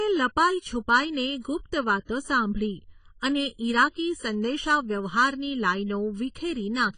લપાઈ છુપાઈને ગુપ્ત વાતો સાંભળી અને ઇરાકી સંદેશાવ્યવહારની લાઇનો વિખેરી